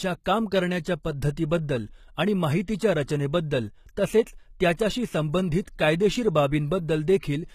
काम करण्याच्या पद्धतीबद्दल आणि माहितीच्या रचनॆबद्दल तसॆच त्याच्याशी संबंधित कायदेशीर बाबींबद्दल देखील